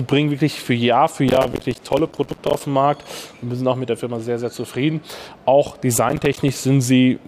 bringen wirklich für Jahr für Jahr wirklich tolle Produkte auf den Markt. Wir sind auch mit der Firma sehr, sehr zufrieden. Auch designtechnisch sind sie